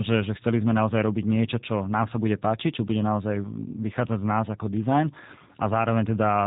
že, že chceli sme naozaj robiť niečo, čo nám sa bude páčiť, čo bude naozaj vychádzať z nás ako dizajn a zároveň teda